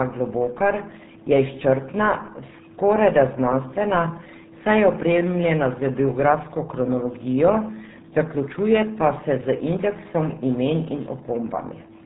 Globokar, je izčrpna, skorajda znanstvena, saj je opremljena z biografsko kronologijo, zaključuje pa se z indeksom imen in opombami.